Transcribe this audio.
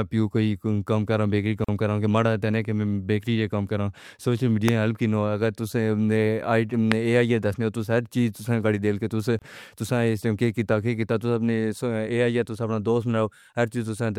پیو کوئی کم کر داں، بیکری کام کراں، ماڑا تے نیک بیکری تے کام کراں۔ سوشل میڈیا ہیلپ کی نواگت سے، ائی اے ائی کی ہیلپ سے۔ توس ہر چیز۔ تساں اس ٹیم کے کیتا کے کیتا؟ تس۔ اے ائی تساں اپنا دوست بناؤ۔ ہر چیز تساں